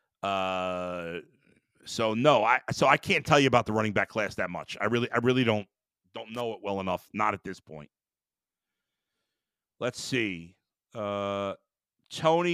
uh so no, I so I can't tell you about the running back class that much. I really I really don't don't know it well enough. Not at this point. Let's see. Uh Tony